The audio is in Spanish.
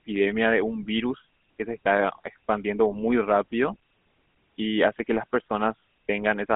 epidemia de un virus que se está expandiendo muy rápido y hace que las personas tengan esas